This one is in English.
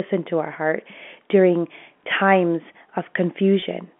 listen to our heart during times of confusion.